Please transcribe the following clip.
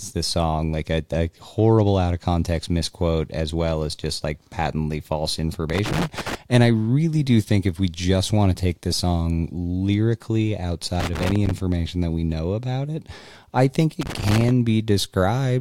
this song like a, a, horrible out of context misquote as well as just like patently false information and i really do think if we just want to take this song lyrically outside of any information that we know about it i think it can be described